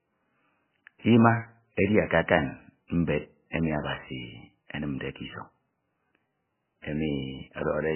ima edi akakan mbed emi Abasi ke isoñ, emi ọdọkhọde